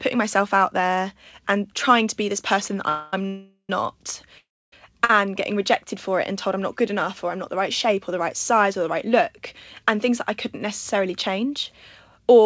putting myself out there and trying to be this person that I'm not and getting rejected for it and told I'm not good enough or I'm not the right shape or the right size or the right look and things that I couldn't necessarily change